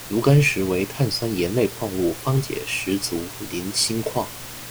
炉甘石为碳酸盐类矿物方解石族菱锌矿。